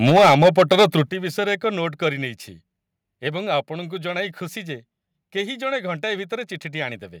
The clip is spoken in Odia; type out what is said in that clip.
ମୁଁ ଆମ ପଟର ତ୍ରୁଟି ବିଷୟରେ ଏକ ନୋଟ୍ କରିନେଇଛି, ଏବଂ ଆପଣଙ୍କୁ ଜଣାଇ ଖୁସି ଯେ କେହି ଜଣେ ଘଣ୍ଟାଏ ଭିତରେ ଚିଠିଟି ଆଣିଦେବେ।